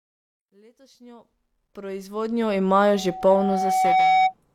Letošnjo proizvodnjo imajo že polno zasedeno.